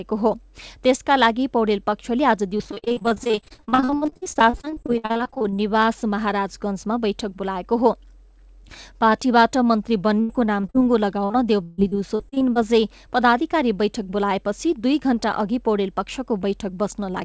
हो त्यसका लागि पौडेल पक्षले आज दिउँसो एक बजे महामन्त्री सासङ कोइरालाको निवास महाराजगंजमा बैठक बोलाएको हो पार्टीबाट मन्त्री बन्नेको नाम टुङ्गो लगाउन देउबाली दिउँसो तीन बजे पदाधिकारी बैठक बोलाएपछि दुई घण्टा अघि पौडेल पक्षको बैठक बस्न